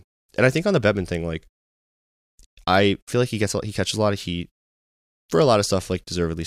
and i think on the Bettman thing like i feel like he gets a lot, he catches a lot of heat for a lot of stuff like deservedly